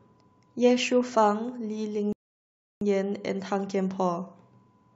Ye Shufang Lee Ling Yen and Tan Kian Por